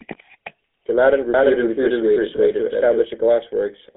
Gallatin reputedly persuaded them to establish a glassworks